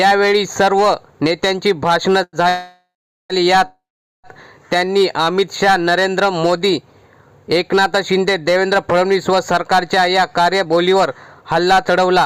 यावेळी सर्व नेत्यांची भाषणं झाली यात त्यांनी अमित शहा नरेंद्र मोदी एकनाथ शिंदे देवेंद्र फडणवीस व सरकारच्या या कार्यबोलीवर हल्ला चढवला